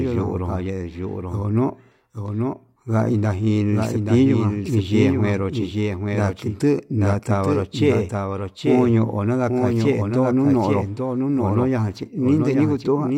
ndukan ye'e yonró onu ndainaji cepillo han yinguero chí natinduu nakairo che'e uño onra nakache ndo'o, onuu nonró onoya ninde